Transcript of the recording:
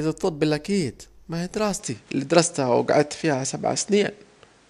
الطب الاكيد، ماهي دراستي الي درستها وجعدت فيها سبعة سنين